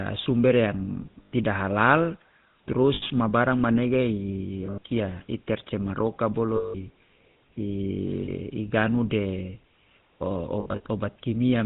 sumber yang tida halal, trus ma barang manege o kia i tercemar oka bolo i gamu de o- obat obat kimia